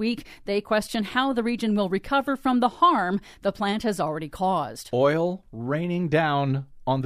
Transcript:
week, they question how the region will recover from the harm the plant has already caused. Oil raining down on the